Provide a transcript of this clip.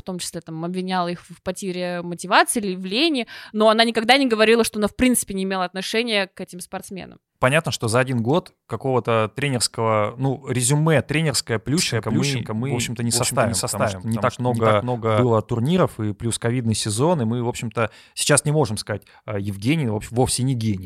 том числе там обвиняла их в потере мотивации или в лени, но она никогда не говорила, что она в принципе не имела отношения к этим спортсменам. Понятно, что за один год какого-то тренерского, ну, резюме тренерская Плющенко мы, в общем-то, не составим, потому что не так много было турниров и плюс ковидный сезон, и мы, в общем-то, сейчас не можем сказать, э, Евгений в общем, вовсе не гений,